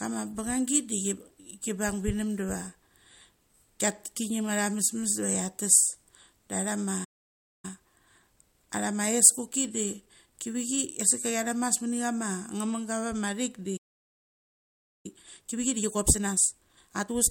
bangngi de chadonel, chadonew chinem nani ahha masmas cha kia tes nget chadonel koki di va thetet deva chunow nani atha git ma chlan chia chi tet da bang pathem nget. Auk sa chula sa pe ma kunga da sa manatemgi angbes ki na bangbinem pa kama kung. Pa kung da manamtemgi daka ma bangngi de chibang binem deva chinem atha masmas deva chia tesh. Da chama ess koki de kivichi a sika thanamas mini chama ngemenga ava ma thik de kiva de chicopsenas. Ateveski